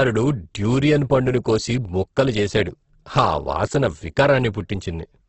Durian పండుని కోసి ముక్కలు చేసాడు, ఆ వాసన వికారాన్ని పుట్టించింది.